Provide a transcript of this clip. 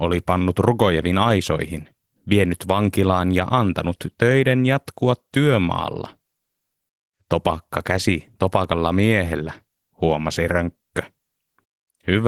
oli pannut Rugojevin aisoihin, vienyt vankilaan ja antanut töiden jatkua työmaalla. Topakka käsi topakalla miehellä, huomasi Rönkkö.